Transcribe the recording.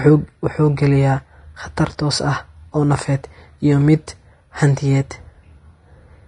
wuxuu gelayaa khatar toos ah oo nafeed iyo mid hantiyeedba.